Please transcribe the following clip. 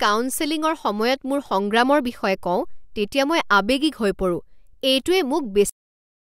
কাউন্সেলিঙৰ সময়ত মোৰ সংগ্ৰামৰ বিষয়ে কওঁ তেতিয়া মই আৱেগিক হৈ পৰো। এইটোৱে মোক